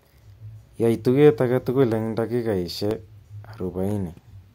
Yai tuget aketugul eng dakikaishe arubahin